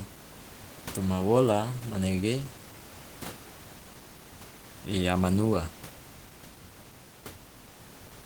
toma wola manege i aman ua,